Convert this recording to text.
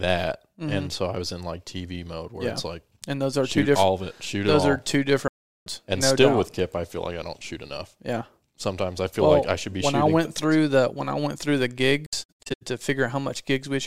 that, mm-hmm. and so I was in like TV mode where yeah. it's like, and those are two different all of it. Shoot those it are two different modes, and no still doubt. with Kip, I feel like I don't shoot enough. Yeah, sometimes I feel well, like I should be. When I went through the when I went through the gigs to to figure out how much gigs we